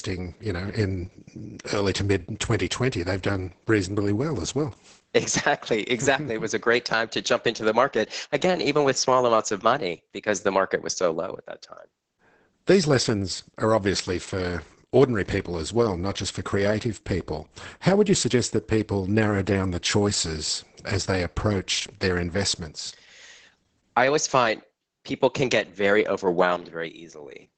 you know, in early to mid 2020, they've done reasonably well as well. Exactly, exactly. it was a great time to jump into the market again, even with small amounts of money, because the market was so low at that time. These lessons are obviously for ordinary people as well, not just for creative people. How would you suggest that people narrow down the choices as they approach their investments? I always find people can get very overwhelmed very easily